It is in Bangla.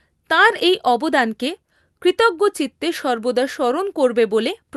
তাঁর এই অবদানকে কৃতজ্ঞচিত্তে সর্বদা স্মরণ করবে বলে